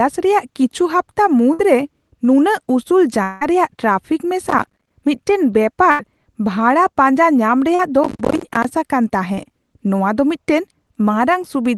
ᱨᱮᱭᱟᱜ ᱠᱤᱪᱷᱩ ᱦᱟᱯᱛᱟ ᱢᱩᱫᱽᱨᱮ ᱱᱩᱱᱟᱹᱜ ᱩᱥᱩᱞ ᱡᱟᱸᱜᱟ ᱨᱮᱭᱟᱜ ᱴᱨᱟᱯᱷᱤᱠ ᱢᱮᱥᱟ ᱢᱤᱫᱴᱟᱝ ᱵᱮᱯᱟᱨ ᱵᱷᱟᱲᱟ ᱯᱟᱸᱡᱟ ᱧᱟᱢ ᱨᱮᱭᱟᱜ ᱫᱚ ᱵᱟᱹᱧ ᱟᱥ ᱟᱠᱟᱱ ᱛᱟᱦᱮᱸ ᱼ ᱱᱚᱶᱟ ᱫᱚ ᱢᱤᱫᱴᱟᱝ ᱢᱟᱨᱟᱝ ᱥᱩᱵᱤᱫᱷᱟ